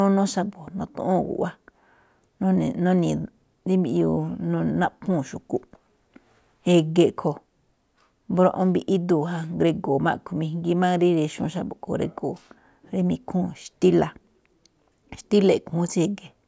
nunu xa̱bo̱, nu̱tu̱ꞌúu̱n guꞌwá, nuni̱i̱, nuni̱i̱ rí mbiꞌyuu, naꞌphuu̱n xu̱kú, e̱ge̱ a̱ꞌkhue̱n mbroꞌon mbiꞌi iduu̱ ja, ngrego̱o̱ máꞌ a̱ꞌkhue̱n mijngi má rí rixu̱ún xa̱bo̱ ngrigo̱o̱, rí mi̱khúu̱n xtíla̱, xtíla̱ iꞌkhu̱ún tsí e̱ge̱,